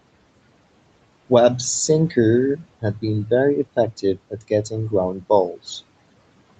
Webb's sinker had been very effective at getting ground balls.